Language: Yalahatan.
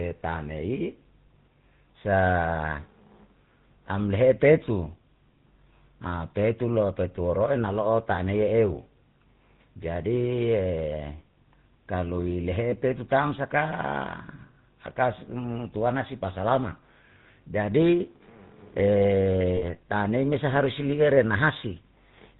tanei, sa amlehe petu, petu lo petu lowaroe nalo'o taniye eu, jadi kalui lihepe itu tam saka, saka umtuana si pasalama. Jadi tanei me saharus si le'erenahasi,